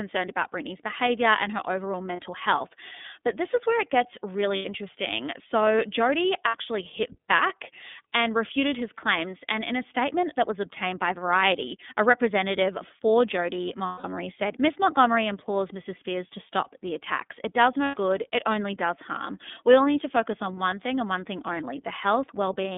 concerned about Britney's behavior and her overall mental health. But this is where it gets really interesting. So Jodi actually hit back and refuted his claims. And in a statement that was obtained by Variety, a representative for Jodi Montgomery said, Miss Montgomery implores Mrs. Spears to stop the attacks. It does no good, it only does harm. We all need to focus on one thing and one thing only the health, well being,